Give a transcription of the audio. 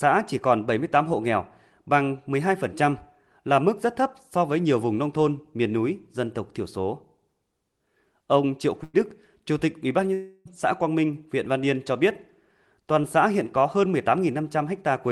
Xã chỉ còn 78 hộ nghèo, bằng 12%, là mức rất thấp so với nhiều vùng nông thôn, miền núi, dân tộc thiểu số. Ông Triệu Quý Đức, Chủ tịch Ủy ban nhân xã Quang Minh, huyện Văn Yên cho biết, toàn xã hiện có hơn 18.500 ha quế.